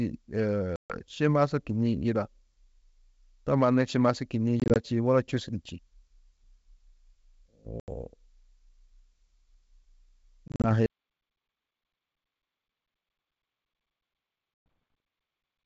šimasu kînniĩ yida, to mannu šimasu kînniĩ yida, čîidi muro čûsu du čî. nahia